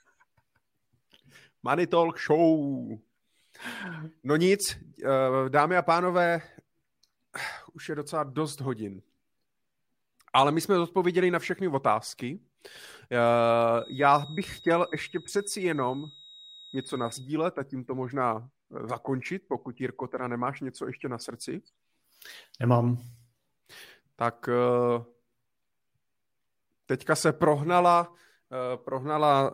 Money Talk Show. No nic, uh, dámy a pánové, už je docela dost hodin. Ale my jsme odpověděli na všechny otázky. Uh, já bych chtěl ještě přeci jenom něco nasdílet a tím to možná zakončit, pokud Jirko teda nemáš něco ještě na srdci. Nemám. Tak eh, teďka se prohnala eh, prohnala